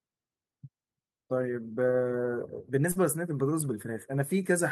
طيب آه، بالنسبه لسنيب البطاطس بالفراخ انا في كذا